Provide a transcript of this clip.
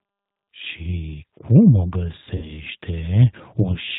Și cum o găsește, o și